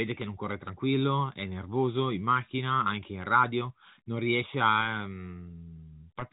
vede che non corre tranquillo, è nervoso in macchina, anche in radio, non riesce a... Um, proprio